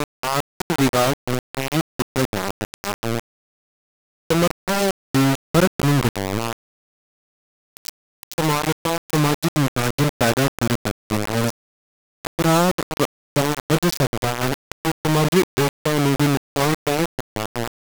آرتھک وکاس نوں پروتساہت کِتا جا سکدا ہے۔ سمرتھتا تے فرق نوں گھٹا کے، اچھی سمانتا سماجک ویبھجن پیدا کر سکدی ہے۔ اپرگتی ودھ سکدی ہے اتے سماج اِکتاہی نوں وی نقصان پہنچ سکدا ہے۔